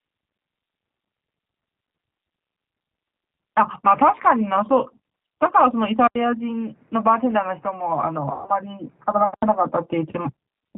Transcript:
あ、まあ確かにな、そう。だから、そのイタリア人のバーテンダーの人も、あの、まり働かなかったっていうても